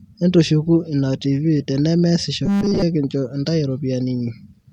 entushuku ina tv tenemeesisho peyie kincho intae ropiyani inyi